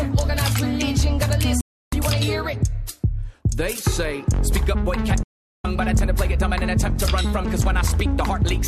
say Speak up boy, cat tongue But I tend to play it dumb in an attempt to run from Cause when I speak, the heart leaks